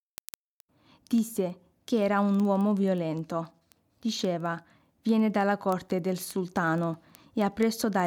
Disse che era un uomo violento. Diceva, viene dalla corte del sultano e ha preso da